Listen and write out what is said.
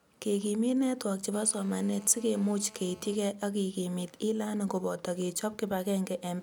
Kekimit networks chebo somanet si kemuch keityigei ak kekimit e-learning koboto kechob kibagenge eng